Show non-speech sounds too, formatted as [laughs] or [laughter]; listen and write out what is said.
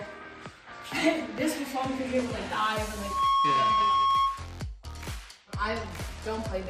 [laughs] this was fun because you able to like dive and like. Yeah. I don't play